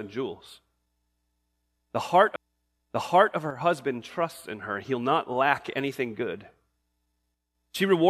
than jewels. The heart of her husband trusts in her. He'll not lack anything good. She rewards